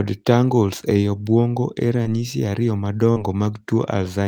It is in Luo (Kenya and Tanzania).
'tangles' ei obuongo e ranyisi ariyo madongo mag tuo